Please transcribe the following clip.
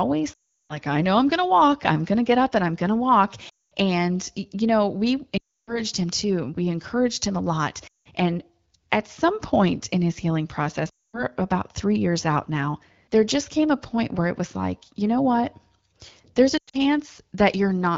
always like, I know I'm going to walk, I'm going to get up and I'm going to walk. And, you know, we encouraged him too. We encouraged him a lot. And at some point in his healing process, about three years out now, there just came a point where it was like, you know what? There's a chance that you're not